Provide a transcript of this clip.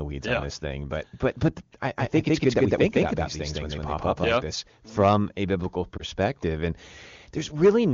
the weeds yeah. on this thing, but but but I, I, think it's good that we think about these things when they pop up like yeah. this from a biblical perspective. And there's really